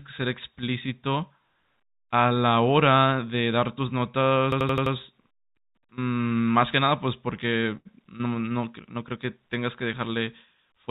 que ser explícito a la hora de dar tus notas Mm, Más que nada, pues porque no, no, cre- no creo que tengas que dejarle